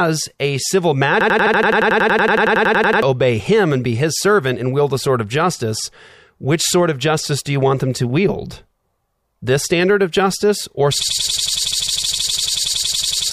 a civil magistrate obey him and be his servant and wield a sword of justice, which sort of justice do you want them to wield? This standard of justice or some